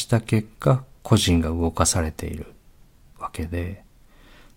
た結果個人が動かされているわけで